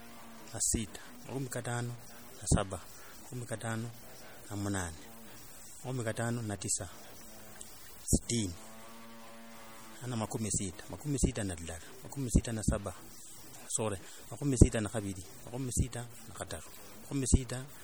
na sita, makhumi kadano na saba, makhumi katano na munane, makhumi katano na tisa, sitini, hana makhumi sita, makhumi sita na lulala, makhumi sita na saba, sorry, makhumi sita na khaviri, makhumi sita na khataru, makhumi sita